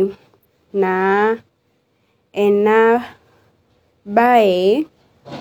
naa enabae